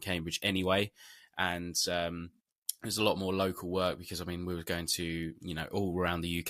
Cambridge anyway. And, um, there's a lot more local work because I mean we were going to you know all around the